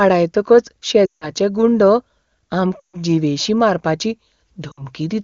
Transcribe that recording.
आडायतकच शेजराचे गुंड आमकां जीवेशीं मारपाची धमकी दितात